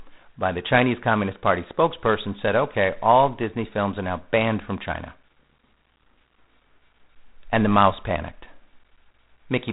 by the Chinese Communist Party spokesperson said, okay, all Disney films are now banned from China. And the mouse panicked. Mickey